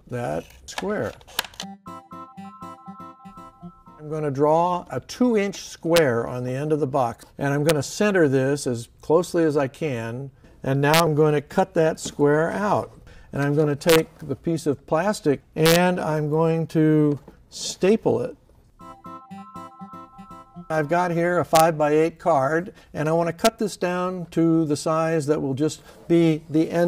that square. I'm going to draw a two inch square on the end of the box and I'm going to center this as closely as I can and now I'm going to cut that square out and I'm going to take the piece of plastic and I'm going to staple it. I've got here a 5 by 8 card and I want to cut this down to the size that will just be the end